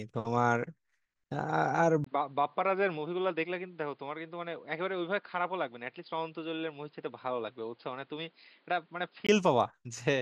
তোমার আ- আর বা- বাপ্পারাজের মুভিগুলো দেখলে কিন্তু দেখো তোমার কিন্তু মানে একেবারে ওইভাবে খারাপও লাগবে না অ্যাটলিস্ট অনন্ত জলিলের মুভি চেয়ে ভালো লাগবে বুঝছো মানে তুমি এটা মানে ফিল পাবা যে